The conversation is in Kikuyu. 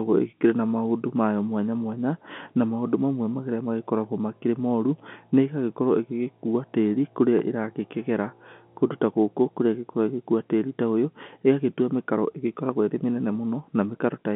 ĩkĩrĩ na maũndũ mayo mwanya mwanya na maũndũ mamwe marĩa magĩkoragwo marĩ moru, nĩ gũgĩkorwo ĩgĩgĩkua tĩri kũrĩa ĩrakĩgera. Kũndũ ta gũkũ kũrĩa ĩgĩkoragwo ĩgĩgĩkua tĩri ta ũyũ ĩgagĩtua mĩkaro ĩgĩkoragwo ĩrĩ mĩnene mũno. Na mĩkaro ta